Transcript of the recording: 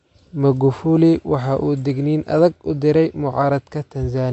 Magufuli waxa uu digniin adag u diray mucaaradka Tansaaniya.